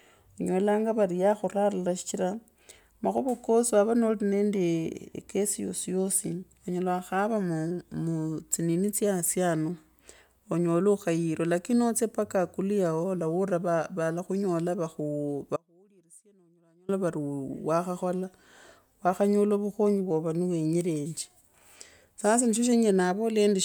Onyola ya khura halala shichura. makhuvekasi wava nendee ekesi yosiyosianyela wa khawa muutsinim tsya hasi anounyole akheioowe. lakini notsye paka akulu yao olawura vaa valakhunyola wanyo vari wakhakhola wakhanyola vukhonyi uwo wovaniwonirenje sasa nishoshenyela navola ondi